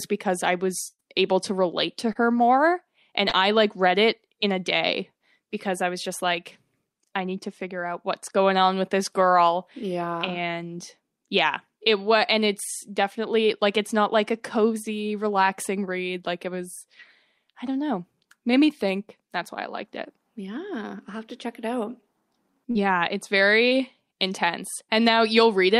because I was able to relate to her more. And I like read it in a day because I was just like, I need to figure out what's going on with this girl. Yeah. And yeah, it was, and it's definitely like, it's not like a cozy, relaxing read. Like, it was, I don't know, made me think. That's why I liked it. Yeah. I'll have to check it out. Yeah. It's very intense. And now you'll read it